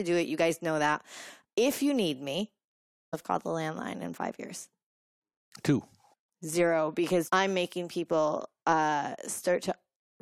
do it. You guys know that. If you need me, have called the landline in five years? Two. Zero, because I'm making people uh, start to